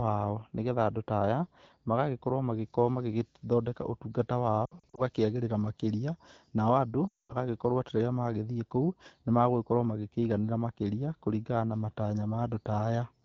wao. Nĩgetha andũ ta aya, magagĩkorwo magĩkorwo magĩgĩthondeka ũtungata wao, ũgakĩagĩrĩra makĩria, nao andũ magagĩkorwo atĩ rĩrĩa magĩthie kũu, nimagũgĩkorwo magĩkĩiganĩra makĩria kũringana na matanya ma andũ ta aya.